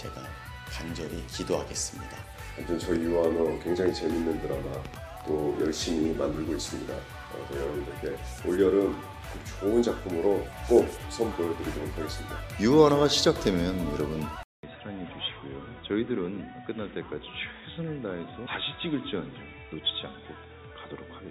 제가 간절히 기도하겠습니다. 아무튼 저희 유아노 굉장히 재밌는 드라마 또 열심히 만들고 있습니다. 그 여러분들께 올여름 그 좋은 작품으로 꼭 선보여드리도록 하겠습니다. 6월화가 시작되면 여러분 많이 사랑해 주시고요. 저희들은 끝날 때까지 최선을 다해서 다시 찍을지언정 놓치지 않고 가도록